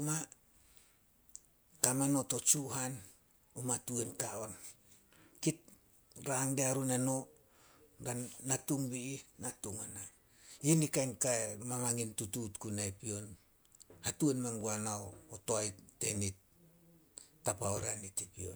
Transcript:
ma, kame nouh to tsuhan, o matuan ka on. Kit rang diarun eno, dan natung bi ih, natung ona. Yi ni Kain ka mamangin tutuut gunai pion. Hatuan mengua na o toae tenit, tapa oria nit i pion.